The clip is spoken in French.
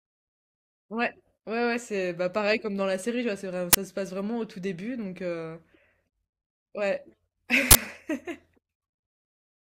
Ouais, ouais, ouais, c'est bah pareil comme dans la série, tu vois, c'est vrai, ça se passe vraiment au tout début, donc euh, ouais.